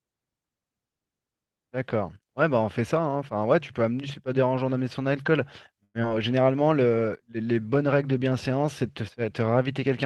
d'accord. Ouais, bah on fait ça, hein. Enfin, ouais, tu peux amener, c'est pas dérangeant d'amener son alcool. Mais euh, généralement, le, les, les bonnes règles de bienséance, c'est de te, c'est de te réinviter quelqu'un.